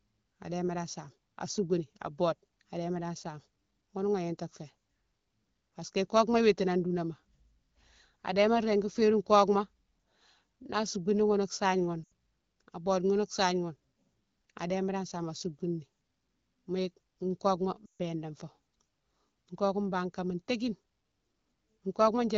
adéma dane same, asoubouni a bode, adéma dane same ghounou wa gnata fé parce que koukouma witine an dounama, adéma régui férine kokouma, na soubouni ghoune sahigne ghoune a bode ghounou sahigne ghoune adéma dane same asoubouni mola yike koukouma bédane fo, kokou bane kama tékine, kokouma